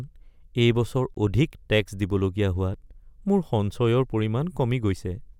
এই বছৰ অধিক টেক্স দিবলগীয়া হোৱাত মোৰ সঞ্চয়ৰ পৰিমাণ কমি গৈছে।